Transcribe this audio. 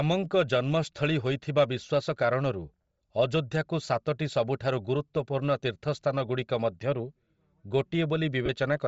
ରାମଙ୍କ ଜନ୍ମସ୍ଥଳୀ ହୋଇଥିବା ବିଶ୍ୱାସ କାରଣରୁ, ଅଯୋଧ୍ୟାକୁ ସାତଟି ସବୁଠାରୁ ଗୁରୁତ୍ୱପୂର୍ଣ୍ଣ ତୀର୍ଥସ୍ଥାନଗୁଡ଼ିକ ମଧ୍ୟରୁ ଗୋଟିଏ ବୋଲି ବିବେଚନା